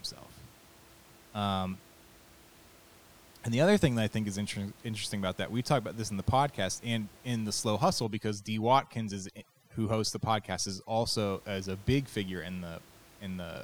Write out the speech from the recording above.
himself. Um, and the other thing that I think is inter- interesting about that, we talked about this in the podcast and in the Slow Hustle because D. Watkins is who hosts the podcast is also as a big figure in the in the